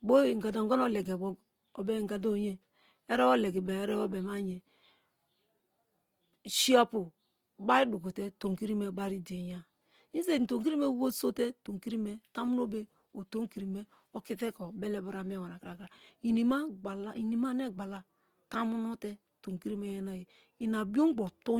bo i̠ngada ongono kgibo obe-em ingada onye. erebo legibem erebo beim a ye̠ si̠ apu bari duku te tomi̠ kiri bari deinya instead i tomi kiri̠ me wori sote tamunobe o tomi kiri me okite. ke obelebra mi̠e ba nakrakra inima gbala inima ane gbala tam uno te tomi̠ki̠ri̠ me yanaye. i̠ na biongbo